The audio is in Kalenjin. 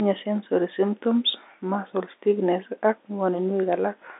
sensory symptoms, muscle stiffness, ak ng'woninwek alak